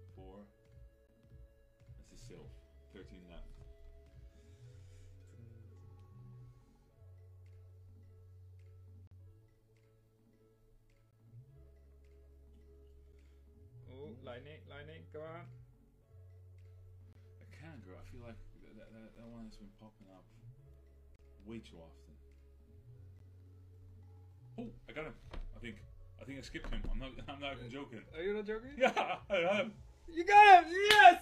four. This is Sylph. 13 left. Lightning, lightning, go on. I can go. I feel like that, that, that one has been popping up way too often. Oh, I got him. I think. I think I skipped him. I'm not. I'm not even joking. Are you not joking? Yeah, I got him. You got him. Yes.